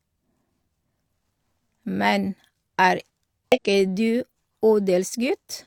- Men er ikke du odelsgutt?